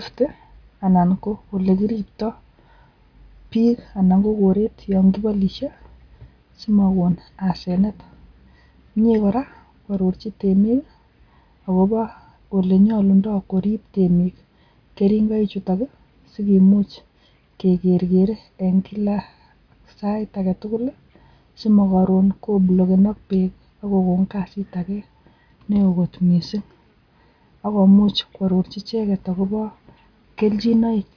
safety anan ko ole kiripto bik anan ko koret yon kibolishen simowon asenet, mie koraa kwororchi temek kii akobo ole nyolundo korib temik keringoik chutok kii sikimuch ke kerkere en kila sait aketukul simokorun koblokenok beek ak kokon kasit age neo kot missing, ak komuch kwororchi icheket akobo keljinoik